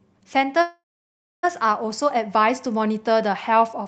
centres are also advised to monitor the health of